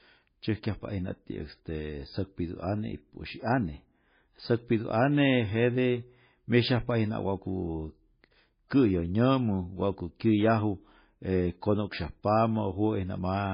tzyäjkyajpa'ijna tiyä'k este säkpitu ane y pu'syi' ane, säkpitu ane jete myesyajpa'ijna wa'ku kä'yonyamu, wa'ku kyäyaju e konu'ksyajpamä juwä'ijna ma